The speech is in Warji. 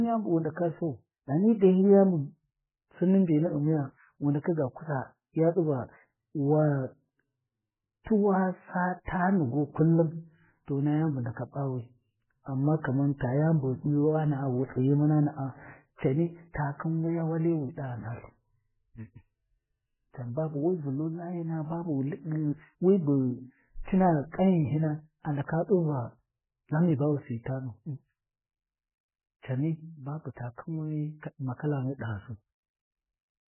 yani bu wu ndaka sau, ghani dai hi yani bu Sinni mbini umiya wu ndaka ga kuʒa ya ɗuva waa tu wa saa tani gu kullum, to na yani bu ndaka P’awi amma kaman ta yani bu ghi ɗiwana wu tsighi munana'a cani takhin wuya wali wi ɗaa nalthu umm-umm can babu wi Vulu layina cina kan ghinhina a ndaka ɗu ca ghan mi ba wu si tanu umm-umm cani babu ta khin wi makalami ɗahasu.